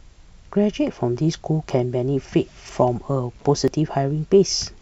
graduate from these school can benefit from a positive hiring bias